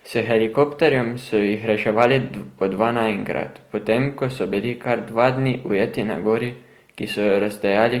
S helikopterjem so jih reševali po dva naenkrat po tem, ko so bili kar dva dni ujeti na gori, ki so jo razdejali